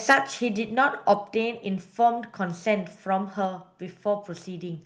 such he did not obtain informed consent from her before proceeding